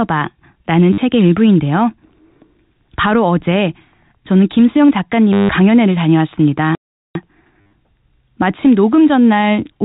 써봐 라는 책의 일부인데요. 바로 어제 저는 김수영 작가님의 강연회를 다녀왔습니다. 마침 녹음 전날